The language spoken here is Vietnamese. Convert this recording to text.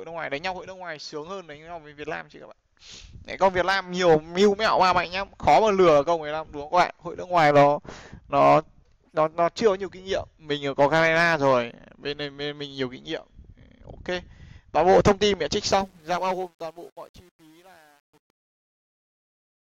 hội nước ngoài đánh nhau hội nước ngoài sướng hơn đánh nhau với Việt Nam chứ các bạn để công Việt Nam nhiều mưu mẹo ma mạnh nhá khó mà lừa công Việt Nam đúng không các bạn hội nước ngoài nó nó nó nó chưa có nhiều kinh nghiệm mình có camera rồi bên này bên mình nhiều kinh nghiệm ok toàn bộ thông tin mẹ trích xong giá bao gồm toàn bộ mọi chi phí là 1,9 triệu bạn nào mua